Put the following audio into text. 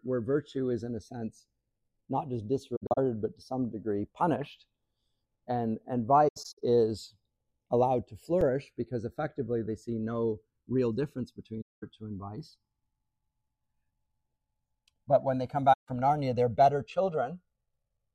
where virtue is, in a sense, not just disregarded, but to some degree punished. And, and vice is allowed to flourish because effectively they see no real difference between virtue and vice. But when they come back from Narnia, they're better children